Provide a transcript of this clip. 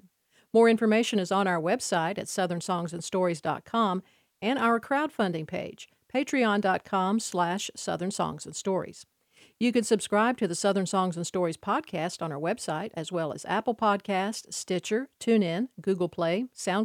More information is on our website at southernsongsandstories.com and our crowdfunding page, patreon.com slash Southern Songs and Stories. You can subscribe to the Southern Songs and Stories podcast on our website, as well as Apple Podcast, Stitcher, TuneIn, Google Play,